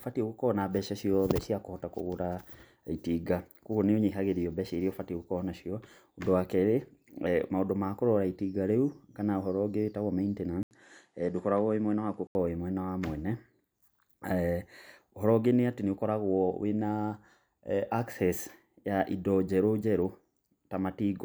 ndũbatiĩ gũkorwo na mbeca ciothe cia kũhota kũgũra itinga, koguo nĩ ũnyihagĩrio mbeca iria ũbatie gũkorwo nacio. Ũndũ wa kerĩ maũndũ ma kũrora itinga rĩu kana ũhoro ũngĩ wĩtagwo maintenance ndũkoragwo wĩ mwena waku ũkoragwo mwena wa mwene. ũhoro ũngĩ nĩ ũkoragwo wĩna access ya indo njeru njerũ ta matinga